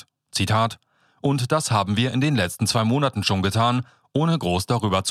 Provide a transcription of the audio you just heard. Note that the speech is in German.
Zitat. Und das haben wir in den letzten zwei Monaten schon getan, ohne groß darüber zu